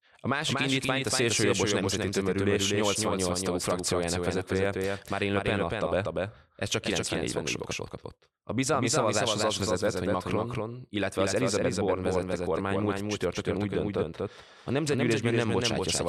A másik indítványt a szélsőjobbos nemzeti tömörülés 88 tagú frakciójának vezetője Marine Le Pen adta be, ez csak 94 voksot kapott. A bizalmi szavazáshoz az vezetett, hogy Macron, illetve az Elizabeth Born vezette kormány múlt csütörtökön úgy döntött, a nemzetgyűlésben nem bocsátja